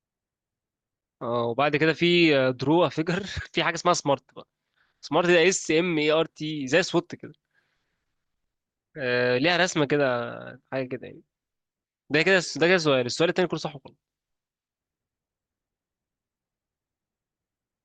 اه وبعد كده في درو فيجر في حاجه اسمها سمارت بقى سمارت ده اس ام اي ار تي زي سوت كده آه ليها رسمه كده حاجه كده يعني ده كده ده كده سؤال السؤال التاني كله صح وغلط